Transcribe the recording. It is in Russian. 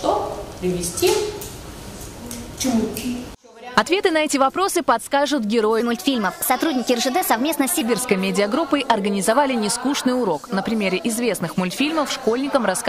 что? Привести к чему? Ответы на эти вопросы подскажут герои мультфильмов. Сотрудники РЖД совместно с сибирской медиагруппой организовали нескучный урок. На примере известных мультфильмов школьникам